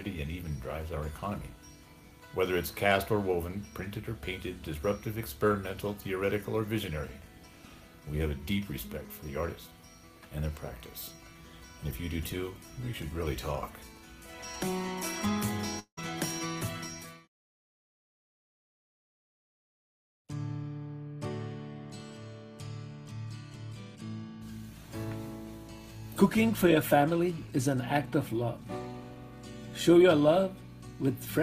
and even drives our economy whether it's cast or woven, printed or painted, disruptive, experimental, theoretical, or visionary. We have a deep respect for the artist and their practice. And if you do too, we should really talk. Cooking for your family is an act of love. Show your love with